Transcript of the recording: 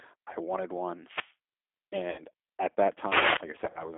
i wanted one and at that time like i said i was in